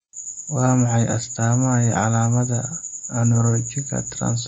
Waa maxay astaamaha iyo calaamadaha Ornithine